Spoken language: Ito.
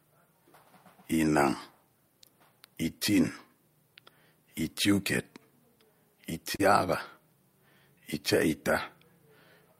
Inañ, Itin, Ituikied, Itiaba Itialta,